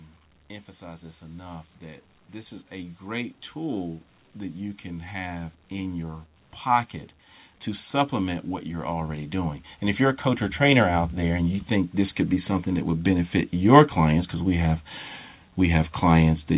emphasize this enough that this is a great tool that you can have in your pocket to supplement what you're already doing. And if you're a coach or trainer out there and you think this could be something that would benefit your clients, because we have we have clients that